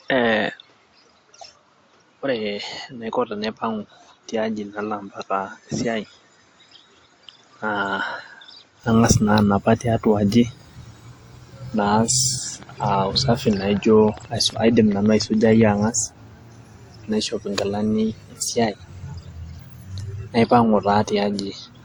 Ee ore enaiko tenaipang'u tiaji pee alo esiai naa kang'as naa anapa tiatua aji, naas usafi naijo kaidim nanu aisujayu ang'as naishop nkilani esiai, naipang'u taa tiaji